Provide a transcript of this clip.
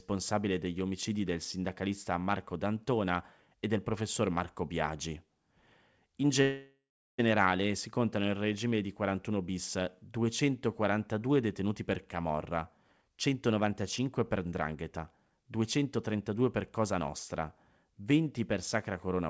responsabile degli omicidi del sindacalista Marco D'Antona e del professor Marco Biagi. In generale si contano in regime di 41 bis 242 detenuti per Camorra, 195 per Ndrangheta, 232 per Cosa Nostra, 20 per Sacra Corona